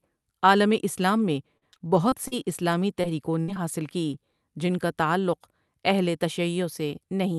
عالم اسلام میں بہت سی اسلامی تحریکوں نے حاصل کی جن کا تعلق اہل تشیّع سے نہیں